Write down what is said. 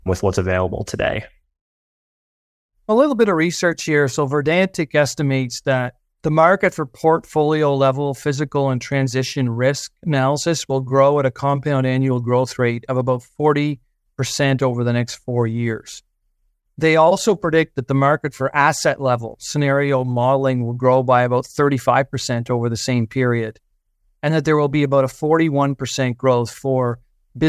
with what's available today. A little bit of research here. So Verdantix estimates that the market for portfolio level physical and transition risk analysis will grow at a compound annual growth rate of about 40% over the next four years. They also predict that the market for asset level scenario modeling will grow by about 35% over the same period, and that there will be about a 41% growth for